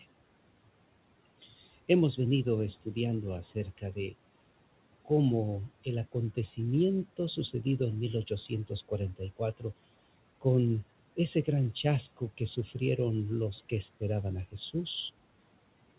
Hemos venido estudiando acerca de cómo el acontecimiento sucedido en 1844 con ese gran chasco que sufrieron los que esperaban a Jesús,